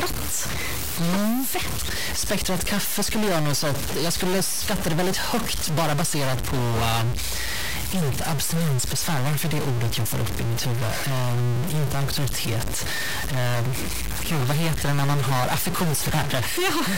kaffe. Mm. Spektrat kaffe skulle jag nog säga, jag skulle skatta det väldigt högt bara baserat på uh, inte abstinensbesvär, varför det ordet jag får upp i mitt huvud. Uh, inte auktoritet. Uh, gud, Va? vad heter det när man har affektionsvärde? Ja.